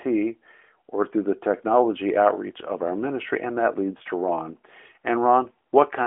IT or through the technology outreach of our ministry, and that leads to Ron. And Ron, what kind